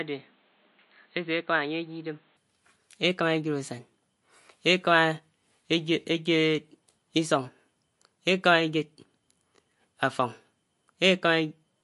ádè èsè kámá ányi ejiè idem èkámá èjèd usàn èkámá èjèd isòng èkámá èjèd áffóng èkámá